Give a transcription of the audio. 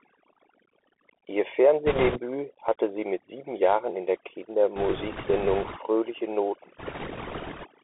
Ihr Fernsehdebüt hatte sie mit sieben Jahren in der Kinder-Musiksendung „Fröhliche Noten“.